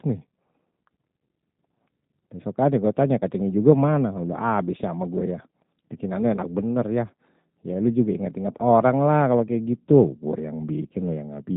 nih. Besok aja gue tanya, kacang hijau mana kalo udah habis sama gue ya. Bikinan lo enak bener ya. Ya lo juga inget-inget orang lah kalo kayak gitu, gue yang bikin lo yang